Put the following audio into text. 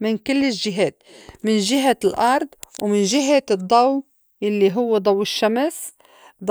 من كل الجهات من جهة الأرض ومن جهة الضّو يلّي هوّ ضو الشّمس،